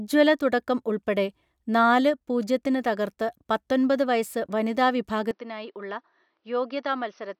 ഉജ്ജ്വല തുടക്കം ഉൾപ്പെടെ നാല് പൂജ്യത്തിന് തകർത്ത് പത്തൊൻപത് വയസ്സ് വനിതാ വിഭാഗത്തിനായി ഉള്ള യോഗ്യതാ മത്സരത്തിൽ